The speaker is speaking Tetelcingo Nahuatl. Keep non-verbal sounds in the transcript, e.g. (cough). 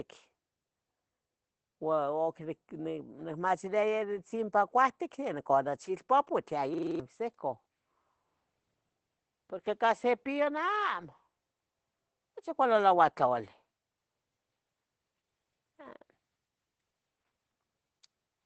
uo oc nicmaseleya sipah cuatic de chilpopotl de seco porque cahse pio, neh amo, ocachi cuali lauatlaualih. (hesitation)